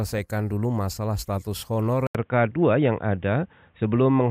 menyelesaikan dulu masalah status honorer K2 yang ada sebelum